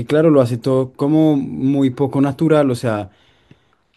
claro, lo hace todo como muy poco natural, o sea,